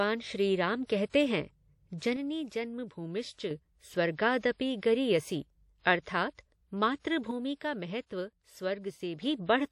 श्री राम कहते हैं जननीजन्मभूमिश्च स्वर्गादपि गरीयसी अर्थात मातृभूमि का महत्व स्वर्ग से भी बढ़कर